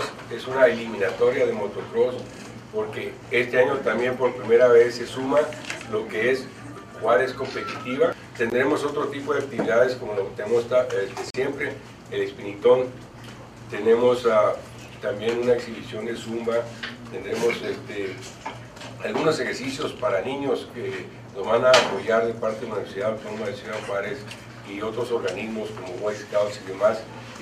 es una eliminatoria de motocross, porque este año también por primera vez se suma lo que es cuál competitiva. Tendremos otro tipo de actividades como lo que tenemos este, siempre, el espinitón, tenemos... a también una exhibición de zumba, tendremos este, algunos ejercicios para niños que nos van a apoyar de parte de la Universidad Autónoma de Ciudad Juárez y otros organismos como Boy Scouts y demás.